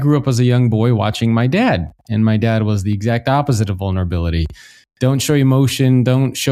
grew up as a young boy watching my dad, and my dad was the exact opposite of vulnerability. Don't show emotion, don't show